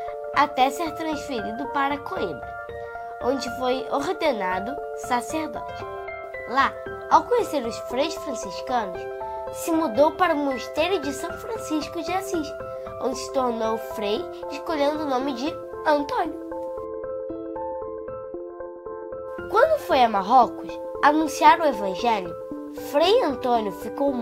até ser transferido para Coimbra, onde foi ordenado sacerdote. Lá, ao conhecer os freios franciscanos, se mudou para o mosteiro de São Francisco de Assis, onde se tornou frei, escolhendo o nome de Antônio. Quando foi a Marrocos anunciar o Evangelho, Frei Antônio ficou